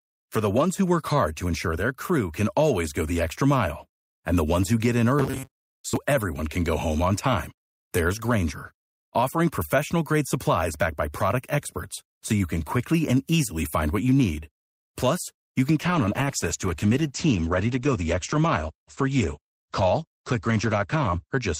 For the ones who work hard to ensure their crew can always go the extra mile, and the ones who get in early so everyone can go home on time, there's Grainger, offering professional grade supplies backed by product experts so you can quickly and easily find what you need. Plus, you can count on access to a committed team ready to go the extra mile for you. Call, clickgrainger.com, or just